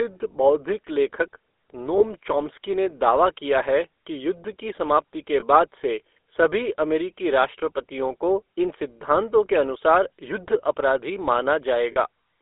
प्रसिद्ध बौद्धिक लेखक, नोम चॉम्स्की ने दावा किया है कि युद्ध की समाप्ति के बाद से सभी अमेरिकी राष्ट्रपतियों को इन सिद्धांतों के अनुसार युद्ध अपराधी माना जाएगा।